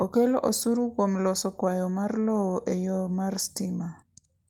okelo osuru kuom loso kwayo mar lowo e yo mar stima